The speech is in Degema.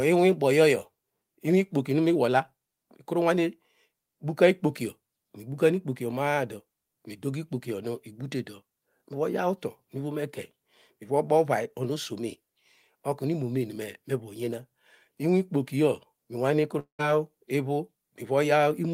inwi boyoyo inwi ikpoki nu mi wola kru nwane buka okpokiyo kam ubukam okpokiyo ma- a do me ikpokiyo nu ibutedo me vo yawto mivom ekeiny me vo no uvay anu osome oknu imome nume mevo nyena inwi ikpokiyo nwane kru yaw